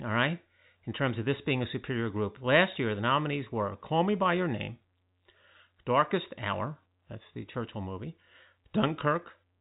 All right, in terms of this being a superior group, last year the nominees were "Call Me by Your Name," "Darkest Hour," that's the Churchill movie, "Dunkirk,"